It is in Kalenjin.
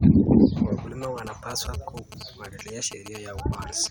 wakulima wanapaswa kufuatilia sheria ya upanzi